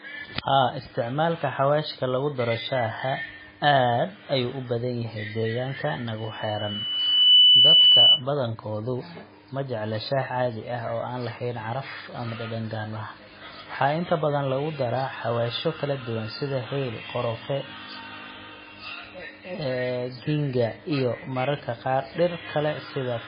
Haa, isticmaalka xawaashka lagu daro shaaha aad ayuu u badan yahay deegaanka nagu xeeran. Dadka badankoodu ma jecla shaah caadi ah oo aan lahayn caraf ama dhadhan gaar ah. Waxaa inta badan lagu daraa xawaashyo kala duwan sida hayl, qorfe, ginger, iyo mararka qaar dhir kale sida